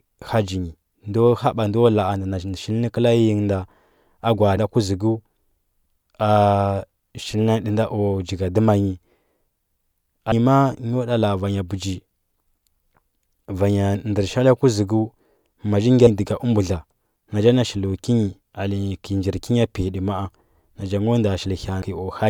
haggi nyi ndo haɓa ndo gwa-arɚ nda kuzugu a shil na nyi ndu nda o jiyadima nyi nyi ma’a nghɚ nda la. a vanya bɚji vanya ndɚr shalɚ kuzugu ma gi gɚr nyi ɗaga ɚ mbwadla na nja na shili ki nyi alɚnyi kɚi njir kinyi piyaɗa ma,